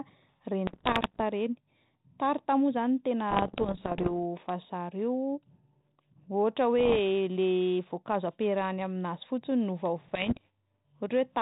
ireny tarte reny, tarte moa zany no tena ataon'zareo vazaha ireo, ohatra hoe le voankazo ampiarahany aminazy fotsiny no ovaovainy, ohatra hoe